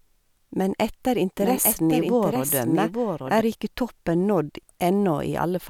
Men etter interessen i vår å dømme er ikke toppen nådd ennå i alle